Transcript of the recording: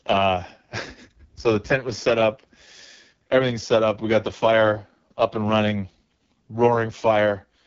Uh, so the tent was set up. Everything's set up. We got the fire up and running, roaring fire.